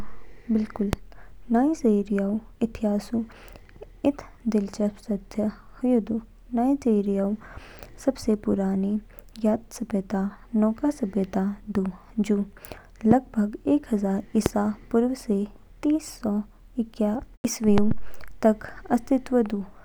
बिल्कुल। नाईजीरियाऊ इतिहासऊ इद दिलचस्प तथ्य ह्यू दू। नाईजीरियाऊ सबसे पुरानी ज्ञात सभ्यता नोक सभ्यता दू, जू लगभग एक हजार ईसा पूर्व से तीस सौ ईस्वीऊ तक अस्तित्व दू।